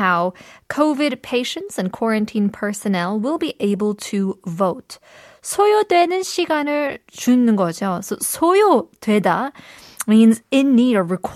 how COVID patients and quarantine personnel will be able to vote. 소요되는 시간을 주는 거죠. So 소요되다 means in need or